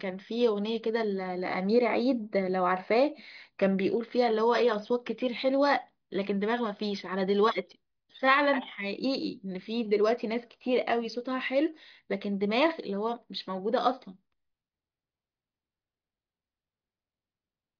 كان في اغنية كده ل- لأمير عيد لو عارفاه كان بيقول فيها اللي هو ايه اصوات كتير حلوة لكن دماغ ما فيش على دلوقتي فعلا حقيقي ان في دلوقتي ناس كتير قوي صوتها حلو لكن دماغ اللي هو مش موجودة اصلا